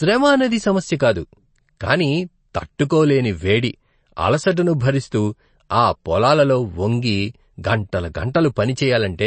శ్రమ అనేది సమస్య కాదు, కానీ తట్టుకోలేని వేడి, అలసటను భరిస్తూ ఆ పొలాలలో వంగి గంటలు గంటలు పనిచేయాలంటే